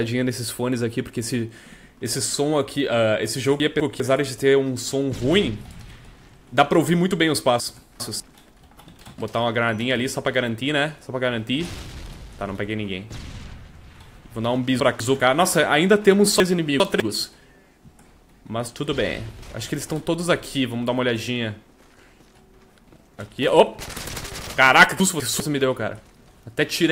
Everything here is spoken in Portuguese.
nesses fones aqui, porque esse, esse som aqui, uh, esse jogo aqui, apesar de ter um som ruim, dá pra ouvir muito bem os passos. Botar uma granadinha ali só pra garantir, né? Só pra garantir. Tá, não peguei ninguém. Vou dar um bizu pra cá. Nossa, ainda temos só três inimigos. Mas tudo bem. Acho que eles estão todos aqui. Vamos dar uma olhadinha. Aqui. Op! Oh! Caraca, que susto você me deu, cara. Até tirei